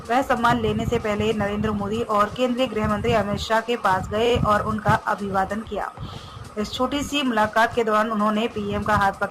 वह सम्मान लेने से पहले नरेंद्र मोदी और केंद्रीय गृह मंत्री अमित शाह के पास गए और उनका अभिवादन किया इस छोटी सी मुलाकात के दौरान उन्होंने पीएम का हाथ